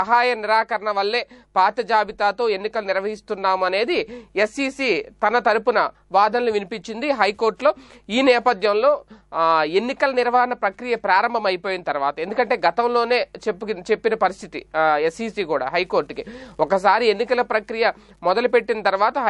సహాయ నిరాకరణ వల్లే పాత జాబితాతో ఎన్నికలు నిర్వహిస్తున్నాము అనేది ఎస్సీసీ తన తరపున వాదనలు వినిపించింది హైకోర్టులో ఈ నేపథ్యంలో ఎన్నికల నిర్వహణ ప్రక్రియ ప్రారంభం అయిపోయిన తర్వాత ఎందుకంటే గతంలోనే చెప్పు చెప్పిన పరిస్థితి ఎస్ఈసి e కూడా హైకోర్టుకి ఒకసారి ఎన్నికల ప్రక్రియ మొదలుపెట్టిన తర్వాత